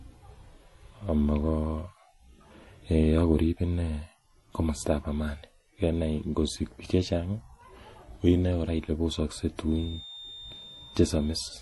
akorip ine komasta ap amani kenai ngosup piik che chang' inae ile posakse tugun che samis